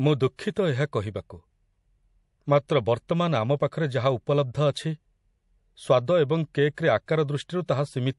ମୁଁ ଦୁଃଖିତ ଏହା କହିବାକୁ, ମାତ୍ର ବର୍ତ୍ତମାନ ଆମ ପାଖରେ ଯାହା ଉପଲବ୍ଧ ଅଛି, ସ୍ୱାଦ ଏବଂ କେକ୍‌‌ରେ ଆକାର ଦୃଷ୍ଟିରୁ ତାହା ସୀମିତ